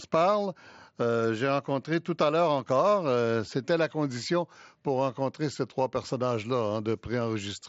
se parle. Euh, j'ai rencontré tout à l'heure encore, euh, c'était la condition pour rencontrer ces trois personnages-là, hein, de préenregistrer